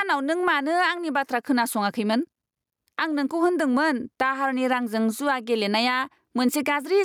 सानाव नों मानो आंनि बाथ्रा खोनासङाखैमोन? आं नोंखौ होन्दोंमोन दाहारनि रांजों जुआ गेलेनाया मोनसे गाज्रि